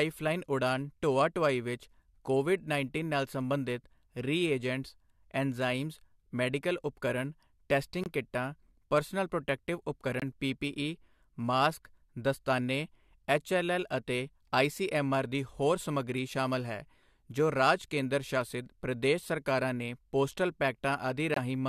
lifeline Udan ਢੋਆ ਢੁਆਈ ਵਿੱਚ ਕੋਵਿਡ ਉੱਨੀ ਨਾਲ ਸਬੰਧਿਤ ਰੀਏਜੰਟਸ, ਐਂਜ਼ਾਇਮਸ, ਮੈਡੀਕਲ ਉਪਕਰਣ, ਟੈਸਟਿੰਗ ਕਿੱਟਾਂ, ਪਰਸਨਲ ਪ੍ਰੋਟੈਕਟਿਵ ਉਪਕਰਣ ਪੀਪੀਈ, ਮਾਸਕ, ਦਸਤਾਨੇ, ਐੱਚਐੱਲਐੱਲ ਅਤੇ ਆਈਸੀਐੱਮਆਰ ਦੀ ਹੋਰ ਸਮੱਗਰੀ ਸ਼ਾਮਲ ਹੈ, ਜੋ ਰਾਜ ਕੇਂਦਰ ਸ਼ਾਸਿਤ ਪ੍ਰਦੇਸ਼ ਸਰਕਾਰਾਂ ਨੇ ਪੋਸਟਲ ਪੈਕਟਾਂ ਆਦਿ ਰਾਹੀਂ